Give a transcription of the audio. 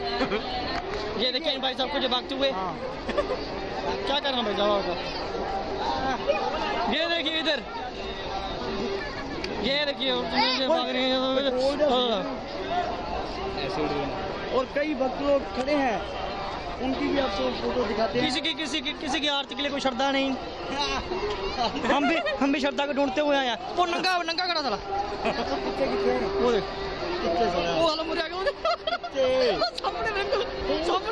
ये देखिए भाई साहब को जो भागते हुए हाँ। क्या करना भाई साहब ये देखिए इधर ये देखिए तो हाँ। और कई भक्त लोग खड़े हैं उनकी भी आप तो फोटो दिखाते हैं किसी की किसी की किसी की आरती के लिए कोई श्रद्धा नहीं हम भी हम भी श्रद्धा को ढूंढते हुए आए वो नंगा नंगा खड़ा था वो देख वो मुझे आगे सामने बिल्कुल